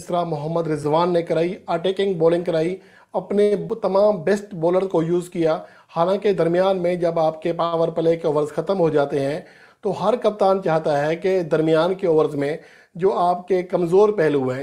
जिस तरह मोहम्मद रिजवान ने कराई अटैकिंग बॉलिंग कराई अपने तमाम बेस्ट बॉलर को यूज़ किया हालांकि दरमियान में जब आपके पावर प्ले के ओवर्स ख़त्म हो जाते हैं तो हर कप्तान चाहता है कि दरमियान के ओवर्स में जो आपके कमज़ोर पहलू हैं